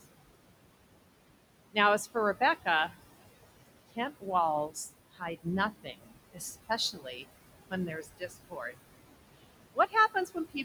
Now, as for Rebecca, tent walls hide nothing, especially when there's discord. What happens when people